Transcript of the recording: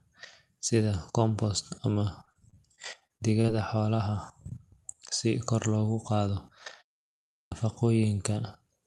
sida compost ama digada xoolaha si kor loogu qaado nafaqooyinka